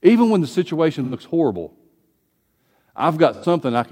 even when the situation looks horrible, I've got something I can